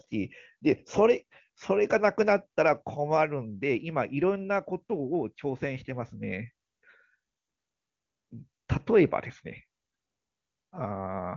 すし、で、それ、それがなくなったら困るんで、今いろんなことを挑戦してますね。例えばですね、あ